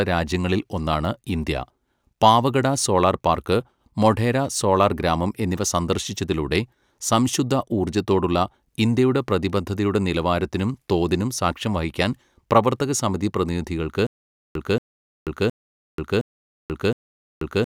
രാജ്യങ്ങളിൽ ഒന്നാണ് India Pavagada solar park, Modhera solar ഗ്രാമം എന്നിവ സന്ദർശിച്ചതിലൂടെ സംശുദ്ധ ഊർജത്തോടുള്ള ഇന്ത്യയുടെ പ്രതിബദ്ധതയുടെ നിലവാരത്തിനും തോതിനും സാക്ഷ്യം വഹിക്കാൻ പ്രവർത്തകസമിതി പ്രതിനിധികൾക്ക്